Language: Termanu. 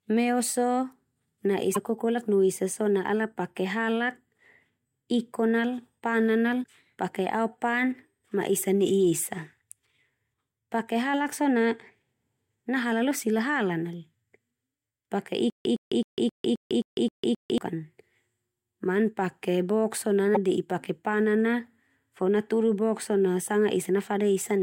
Meo so na esa kokolak no esa so, na ala pake halak. Ikon al, panan al, pake aopan, ma esa ne'i esa. Pake halak so na, nahala lo sila halan al. Pake ikon an, ma an pake bok so na ana de'i pake panan a. Fo natudu bok so na sanga esa nafada esa